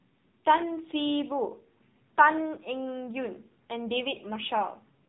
Tan See Boo Tan Eng Yoon and David Marshall